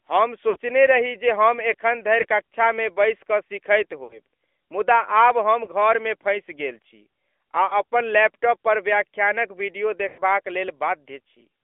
हम सोचने रही जे हम एखन धरि कक्षामे बैस कऽ सिखैत होयब, मुदा आब हम घरमे फँसि गेल छी आ अपन लैपटॉप पर व्याख्यानक वीडियो देखबाक लेल बाध्य छी।